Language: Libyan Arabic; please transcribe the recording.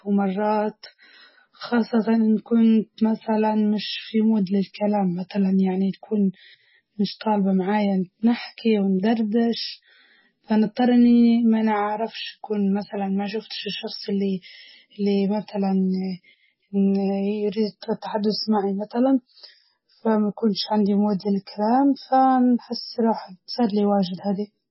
لما شفت حد، علشان ما نبي نسلم عليه ونتكلم معاه ونواجهه، ولما نكون مشغولة وما عندي خلق ندير هيك.